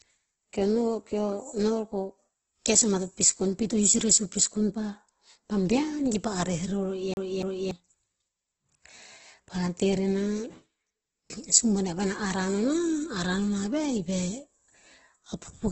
Ke eo no- ke eo no roh ko ke eo kes o mah ta piskon. Pi to use i rer sih o piskon pa bean ki pah reh rer sih o Paena te re nah, e subun niah paena ara no na, ara no nah veh, ive a pukpuk